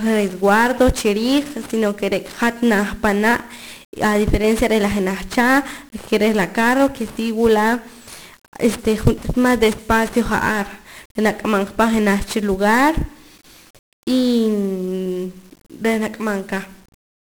resguardo chiriij sino ke re'ka hat naja panaa' a diferencia reh la jenaj cha ke reh la carro ke si wula este juntz'ep mas de espacio ja'ar nak'amam ka pan jenaj cha lugar y reh nak'amam ka